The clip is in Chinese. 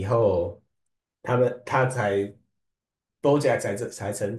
后，他们他才 BoJack 才才成